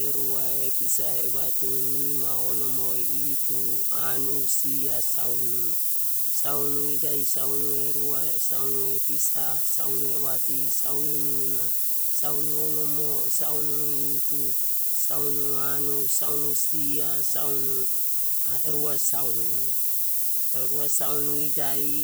erua, episa, evati, nima, olomo, itu, anu, sia, saunu, saunu idai, saunu erua, saunu episa, saunu evati, saununima, saunuolomo, saunu itu, saunu anu, saunu sia, erua saunu, eura saunu idai,